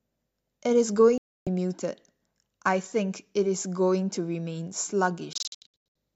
it is going muted I think it is going to remain sluggish